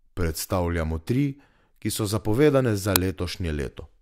Predstavljamo tri, ki so zapovedane za letošnje leto.